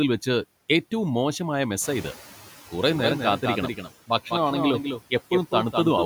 വച്ച് ഏറ്റവും മോശമായ മെസ്സാ ഇത്. കുറെ നേരം കാത്തിരിക്കണം, ഭക്ഷണം ആണെങ്കിലോ എപ്പഴും തണുത്തതും ആവും.